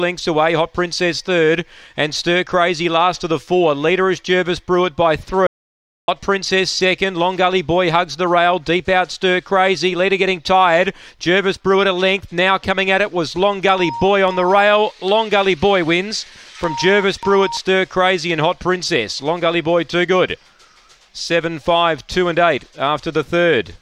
lengths away. Hot Princess third, and Stir Crazy last of the four. Leader is Jervis Brewitt by three. Hot Princess second. Long Gully Boy hugs the rail. Deep out Stir Crazy. Leader getting tired. Jervis Brewitt a length. Now coming at it was Long Gully Boy on the rail. Long Gully Boy wins from Jervis Brewitt, Stir Crazy, and Hot Princess. Long Gully Boy too good. Seven, five, two, and eight after the third.